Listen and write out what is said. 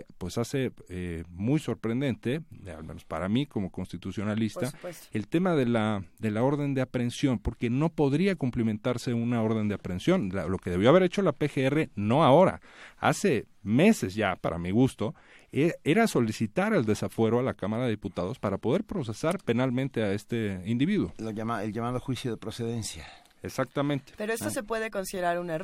pues hace eh, muy sorprendente al menos para mí como constitucionalista el tema de la de la orden de aprehensión porque no podría cumplimentarse una orden de aprehensión lo que debió haber hecho la PGR no ahora hace meses ya, para mi gusto, e, era solicitar el desafuero a la Cámara de Diputados para poder procesar penalmente a este individuo. Lo llama, el llamado juicio de procedencia. Exactamente. Pero esto ah. se puede considerar un